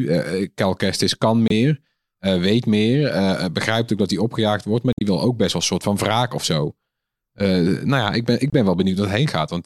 uh, Cal Kestis kan meer, weet meer, begrijpt ook dat hij opgejaagd wordt, maar die wil ook best wel een soort van wraak of zo. nou ja, ik ben, ik ben wel benieuwd wat heen gaat. Want,